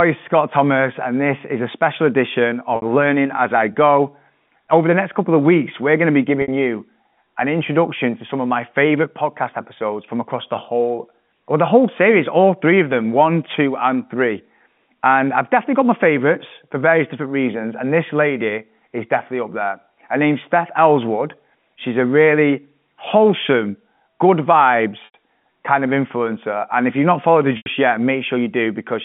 Scott Thomas, and this is a special edition of Learning As I Go. Over the next couple of weeks, we're going to be giving you an introduction to some of my favorite podcast episodes from across the whole, or the whole series, all three of them one, two, and three. And I've definitely got my favorites for various different reasons, and this lady is definitely up there. Her name's Steph Elswood. She's a really wholesome, good vibes, kind of influencer. And if you've not followed her just yet, make sure you do because